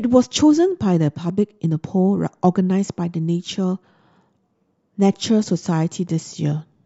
was chosen by the public in a poll organised by the Nature Society this year